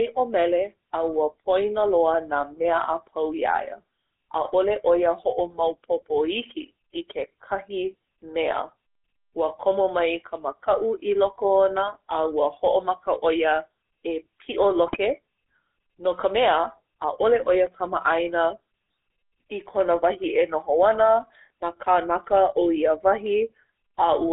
ʻo Mele, a ua poina loa nā mea a pau iā ia. ʻAʻole ʻo ia hoʻomaopopo iki i kekahi mea. Ua komo mai ka makaʻu i loko ona, a ua hoʻomaka ʻo ia e piʻoloke. No ka mea, ʻaʻole ʻo ia kamaʻāina i kona wahi e noho ana, nā kānaka o ia wahi, a ua